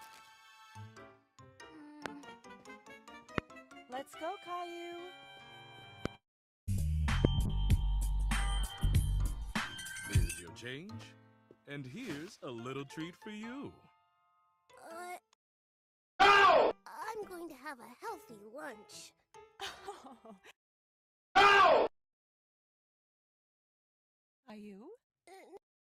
Let's go, Caillou! There's your change. And here's a little treat for you. Uh, I'm going to have a healthy lunch. Oh. Are you?